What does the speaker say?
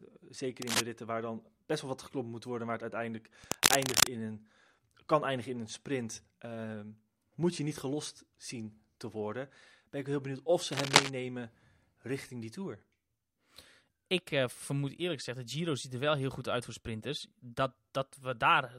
zeker in de ritten waar dan best wel wat geklopt moet worden, maar het uiteindelijk eindigt in een, kan eindigen in een sprint. Ehm, moet je niet gelost zien te worden. Ben ik heel benieuwd of ze hem meenemen richting die Tour ik eh, vermoed eerlijk gezegd, de Giro ziet er wel heel goed uit voor sprinters. Dat, dat we daar